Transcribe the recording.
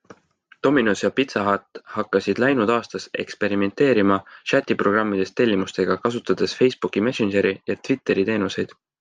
Domino's ja Pizza Hut hakkasid läinud aastast eksperimenteerima chatiprogrammides tellimustega, kasutades Facebook Messangeri ja Twiteri teenuseid.